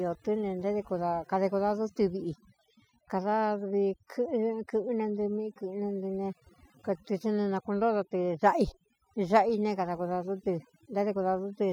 iō tɨ́ ne ntádé kada kudadú tɨ viꞌi kadadvi ɨkɨ̄ꞌɨn ne ntɨ miꞌí kɨ̄ꞌɨn ne ntɨ ne katɨ sa ne nakuꞌn ntódo tɨ daꞌa i zaꞌa i ne kada kudadú tɨ ntáde kudadú tɨ